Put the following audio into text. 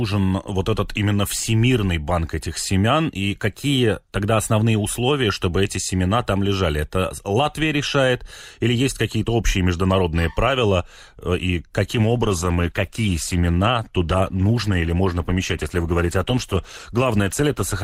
нужен вот этот именно всемирный банк этих семян и какие тогда основные условия, чтобы эти семена там лежали? Это Латвия решает или есть какие-то общие международные правила э, и каким образом и какие семена туда нужно или можно помещать, если вы говорите о том, что главная цель это